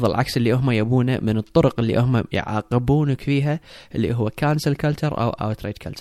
عكس اللي هم يبونه من الطرق اللي هم يعاقبونك فيها اللي هو كانسل كلتر او أوت اوتريت كلتر